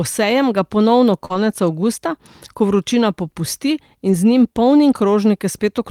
Posejem ga ponovno konec avgusta, ko vročina popusti, in z njim polnim krožnike spet